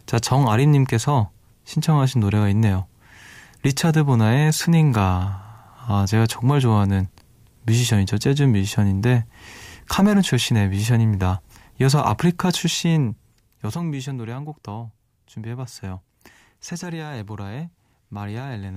자, 정아림님께서 신청하신 노래가 있네요. 리차드 보나의 순인가. 아, 제가 정말 좋아하는 뮤지션이죠. 재즈 뮤지션인데, 카메룬 출신의 뮤지션입니다. 이어서 아프리카 출신 여성 뮤지션 노래 한 곡 더 준비해봤어요. 세자리아 에보라의 마리아 엘레나